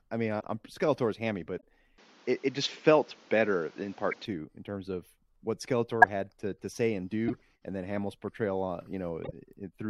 I mean, I'm uh, um, is hammy, but it, it just felt better in part two in terms of what Skeletor had to, to say and do, and then Hamill's portrayal, uh, you know, through